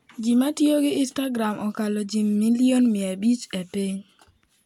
Ji matiyo gi Instagram okalo ji milion mia abich e piny.